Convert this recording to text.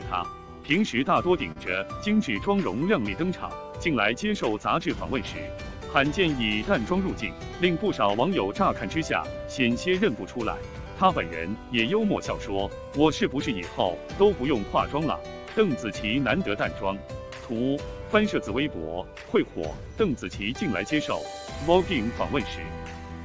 她，平时大多顶着精致妆容靓丽登场。近来接受杂志访问时，罕见以淡妆入境，令不少网友乍看之下险些认不出来。她本人也幽默笑说：“我是不是以后都不用化妆了？”邓紫棋难得淡妆，图翻摄自微博。会火，邓紫棋近来接受 Vogue 访问时，